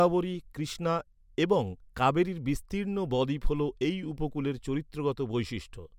গোদাবরী, কৃষ্ণা এবং কাবেরির বিস্তির্ণ ব দ্বীপ হল এই উপকূলের চরিত্রগত বৈশিষ্ট্য।